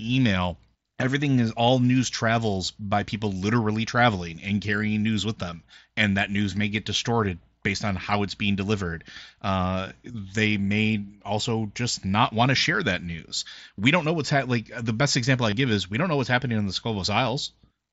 email. Everything is all news travels by people literally traveling and carrying news with them. And that news may get distorted based on how it's being delivered. Uh, they may also just not want to share that news. We don't know what's ha- like the best example I give is we don't know what's happening in the Skovos Isles.